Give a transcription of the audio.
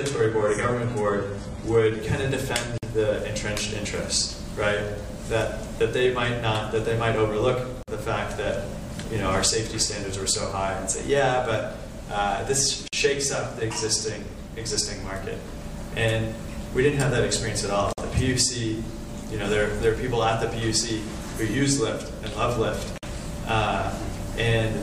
regulatory board, a government board, would kind of defend the entrenched interests, right? That that they might not, that they might overlook the fact that you know our safety standards were so high and say, yeah, but uh, this shakes up the existing existing market, and we didn't have that experience at all. The PUC, you know, there there are people at the PUC who use Lyft and love Lyft. Uh, and